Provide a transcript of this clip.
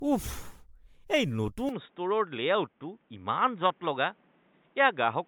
উফ, এই নতুন ষ্টোৰৰ লে'আউটটো ইমান জঁট লগা। এইয়া গ্ৰাহকৰ